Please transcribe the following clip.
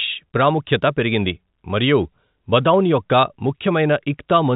ప్రాముఖ్యత పెరిగింది మరియు బదౌన్ యొక్క ముఖ్యమైన ఇక్తా